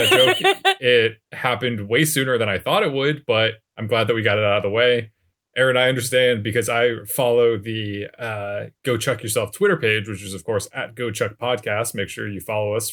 that joke. it happened way sooner than I thought it would, but I'm glad that we got it out of the way. Aaron, I understand because I follow the uh, Go Chuck Yourself Twitter page, which is, of course, at Go Chuck Podcast. Make sure you follow us